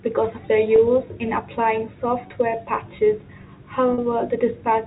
Because of their use in applying software patches, however, the dispatch